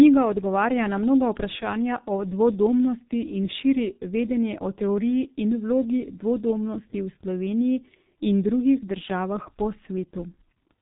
Knjiga odgovarja na mnoga vprašanja o dvodomnosti in širi vedenje o teoriji in vlogi dvodomnosti v Sloveniji in drugih državah po svetu.